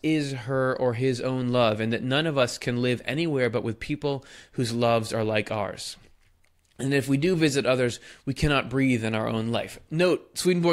is her or his own love, and that none of us can live anywhere but with people whose loves are like ours. And if we do visit others, we cannot breathe in our own life. Note, Swedenborg